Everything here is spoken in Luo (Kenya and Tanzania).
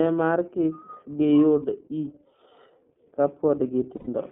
nemar kik giyud ich kapod gitindo.